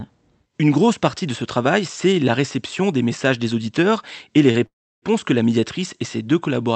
Une grosse partie de ce travail, c'est la réception des messages des auditeurs et les réponses que la médiatrice et ses deux collaboratrices